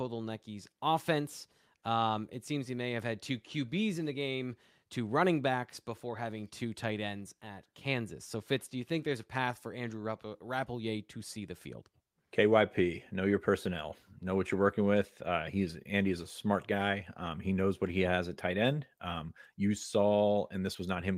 Kotelnicki's offense? Um, it seems he may have had two QBs in the game Two running backs before having two tight ends at Kansas. So, Fitz, do you think there's a path for Andrew Rappleyea to see the field? KYP, know your personnel, know what you're working with. Uh, he's Andy is a smart guy. Um, he knows what he has at tight end. Um, you saw, and this was not him